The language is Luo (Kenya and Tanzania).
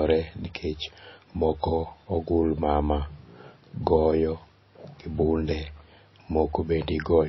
moko ogulmama goyo gi bunde, moko bende igoyo